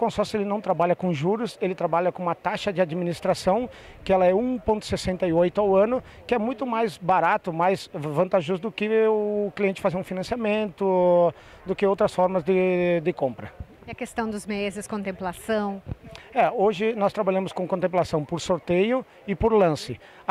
consórcio ele não trabalha com juros, ele trabalha com uma taxa de administração que ela é 1,68 ao ano, que é muito mais barato, mais vantajoso do que o cliente fazer um financiamento, do que outras formas de, de compra. E a questão dos meses, contemplação? É, hoje nós trabalhamos com contemplação por sorteio e por lance,